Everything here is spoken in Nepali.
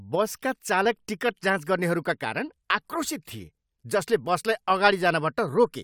बसका चालक टिकट जाँच गर्नेहरूका कारण आक्रोशित थिए, जसले बसलाई अगाडि जानबाट रोके।